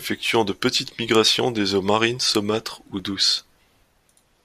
effectuant de petites migrations des eaux marines, saumâtres ou douces.